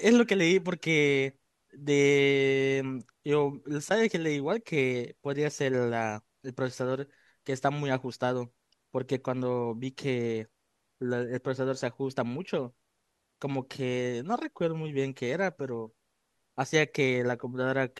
Es lo que leí porque de mm, yo sabes que leí igual que podría ser la, el procesador que está muy ajustado porque cuando vi que la- el procesador se ajusta mucho como que no recuerdo muy bien qué era pero hacía que la computadora